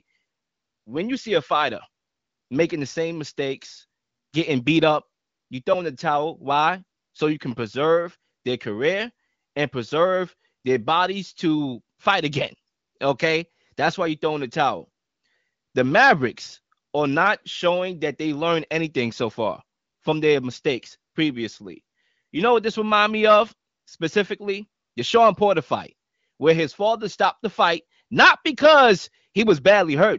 When you see a fighter making the same mistakes, getting beat up, you throw in the towel. Why? So you can preserve their career and preserve their bodies to fight again. Okay. That's why you throw in the towel. The Mavericks or not showing that they learned anything so far from their mistakes previously. You know what this remind me of specifically? The Shawn Porter fight, where his father stopped the fight not because he was badly hurt.